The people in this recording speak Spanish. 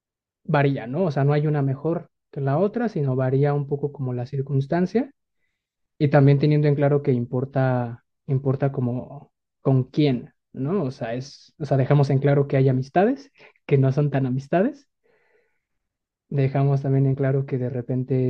varía, ¿no? O sea, no hay una mejor que la otra, sino varía un poco como la circunstancia y también teniendo en claro que importa, importa como con quién, ¿no? O sea, es, o sea, dejamos en claro que hay amistades que no son tan amistades, dejamos también en claro que de repente